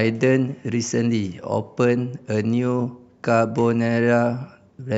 Aidan recently opened a new Carbonara